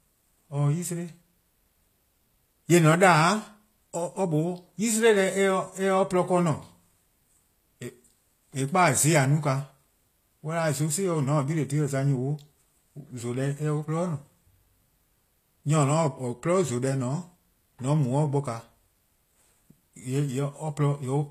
or sei' 'sleh, :yee' :mor :on 'da-a 'o, or :mlor 'yi 'sleh deh eh se 'o porluh ken :ne. :eh 'kpa zon+ :a no-a :naa, :mor on 'da zon 'si-' dih 'o :mor :on taa 'beleh: dhih za, nyor+ nor zon deh se 'o on :porluh ken :ne. Nyor :or koan-a 'o :porluh ;en zon deh :ne-a :mor :on mu 'de or bo :yee' or :porluh, on